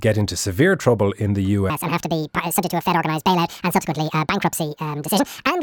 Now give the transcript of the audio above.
get into severe trouble in the US and have to be par- uh, subject to a Fed organized bailout and subsequently a bankruptcy um, decision. And